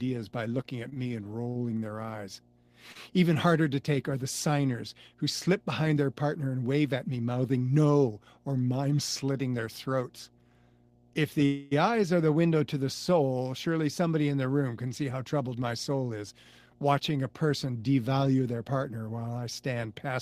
ideas by looking at me and rolling their eyes. Even harder to take are the signers who slip behind their partner and wave at me, mouthing no or mime slitting their throats. If the eyes are the window to the soul, surely somebody in the room can see how troubled my soul is watching a person devalue their partner while I stand